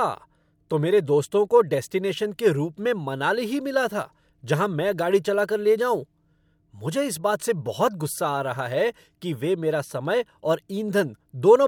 तो मेरे दोस्तों को डेस्टिनेशन के रूप में मनाली ही मिला था जहाँ मैं गाड़ी चला कर ले जाऊँ? मुझे इस बात से बहुत गुस्सा आ रहा है कि वे मेरा समय और ईंधन दोनों